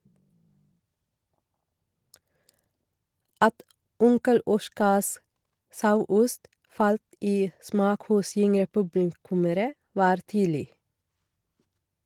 At "Onkel Oskars sauost" falt i smak hos yngre publikummere var tydelig.